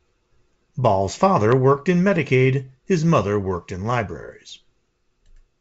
Ball's father worked in Medicaid; his mother worked in libraries.